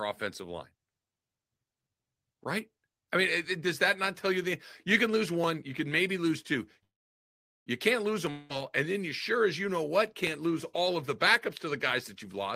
offensive line. Right? I mean, it, it, does that not tell you the you can lose one, you can maybe lose two, you can't lose them all, and then you sure as you know what can't lose all of the backups to the guys that you've lost,